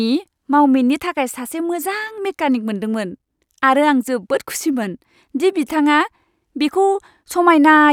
मावमिननि थाखाय सासे मोजां मेकानिक मोनदोंमोन आरो आं जोबोद खुसिमोन दि बिथाङा बेखौ समायनायै